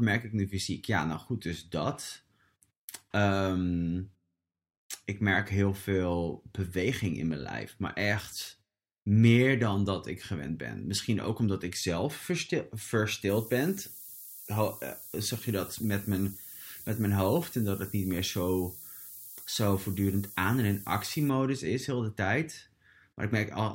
merk ik nu fysiek? Ja, nou goed, dus dat. Ehm, ik merk heel veel beweging in mijn lijf, maar echt meer dan dat ik gewend ben. Misschien ook omdat ik zelf verstild ben. Eh, zeg je dat met mijn, met mijn hoofd en dat het niet meer zo, zo voortdurend aan en in actiemodus is heel de tijd. Maar ik merk als